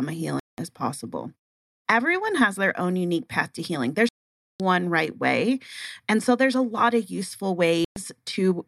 healing as possible everyone has their own unique path to healing. There's one right way. And so there's a lot of useful ways to